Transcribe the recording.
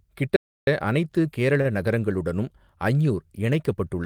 கிட்டத்தட்ட அனைத்து கேரள நகரங்களுடனும் அஞ்ஞூர் இணைக்கப்பட்டுள்ளது.